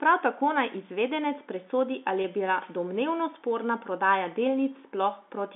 Prav tako naj izvedenec presodi, ali je bila domnevno sporna prodaja delnic sploh